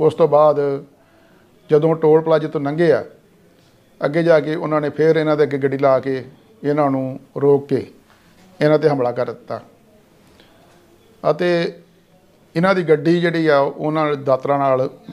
ਉਸ ਤੋਂ ਬਾਅਦ ਜਦੋਂ ਟੋਲ ਪਲਾਜ਼ੇ ਤੋਂ ਲੰਘੇ ਆ ਅੱਗੇ ਜਾ ਕੇ ਉਹਨਾਂ ਨੇ ਫੇਰ ਇਹਨਾਂ ਦੇ ਅੱਗੇ ਗੱਡੀ ਲਾ ਕੇ ਇਹਨਾਂ ਨੂੰ ਰੋਕ ਕੇ ਇਹਨਾਂ ਤੇ ਹਮਲਾ ਕਰ ਦਿੱਤਾ ਅਤੇ ਇਹਨਾਂ ਦੀ ਗੱਡੀ ਜਿਹੜੀ ਆ ਉਹਨਾਂ ਨੇ ਦਾਤਰਾ ਨਾਲ